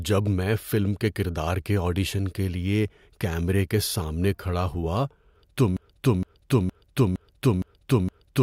جب میں فلم کے کردار کے آڈیشن کے لیے کیمرے کے سامنے کھڑا ہوا تو میری